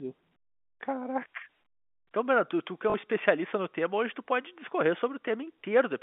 Caraca. Então, Bernardo, tu, tu que é um especialista no tema, hoje tu pode discorrer sobre o tema inteiro do